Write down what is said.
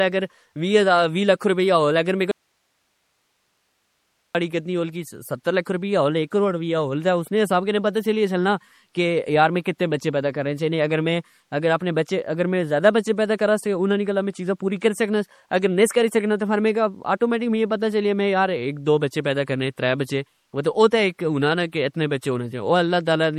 اگر وی لکھ رپیا ہو اگر ماڑی کتنی ہون لگی ستر لکھ رپیاہواک کروڑ ہول تہ اسنے خساب نال پتا چلی گھچھنا نا کہ یار میں کتنے بچے پیدا کرنے چائی نے اگر میں اگر زئدا بچے پیدا کرا کہ زئری گل اہہ انا نی میں چیزاں پوری کری سکناس اگر نیس کری سکنا تہ فر میں آٹومیٹک می اے پتا چلی جئے یار میں اک دو بچے پیدا کرنے ترہ بچے او تہ اک ہونا نا کہ اتنے بچے ہونے او اللہ